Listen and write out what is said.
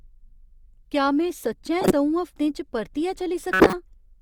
क्या में सच्चैं द'ऊं हफ्तें च परतियै चली सकनां?